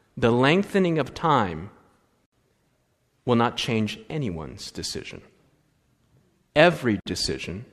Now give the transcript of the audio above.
the lengthening of time will not change anyone's decision. Every decision